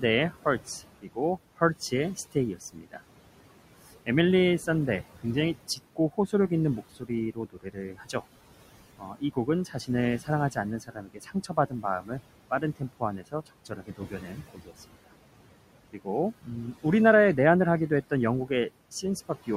산데의 헐츠 그리고 헐츠의스테이였습니다 에밀리 산데 굉장히 짙고 호소력 있는 목소리로 노래를 하죠. 어, 이 곡은 자신을 사랑하지 않는 사람에게 상처받은 마음을 빠른 템포 안에서 적절하게 녹여낸 곡이었습니다. 그리고 음, 우리나라에 내한을 하기도 했던 영국의 신스팝 듀오